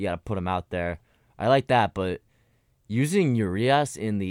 you got to put him out there. I like that, but using Urias in the